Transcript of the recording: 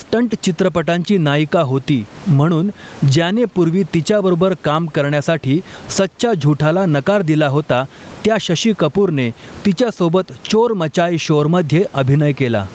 'Stunt चित्रपटांची नायिका' होती म्हणून ज्याने पूर्वी तिच्याबरोबर काम करण्यासाठी सच्चा झुठाला नकार दिला होता, त्या शशी कपूरने तिच्यासोबत चोर मचाये शोरमध्ये अभिनय केला.